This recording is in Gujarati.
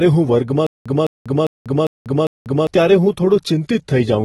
હું વર્ગમાં ત્યારે હું થોડો ચિંતિત થઈ જાઉં